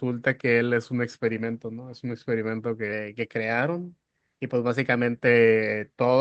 resulta que él es un experimento, ¿no? Es un experimento que, que crearon y, pues, básicamente toda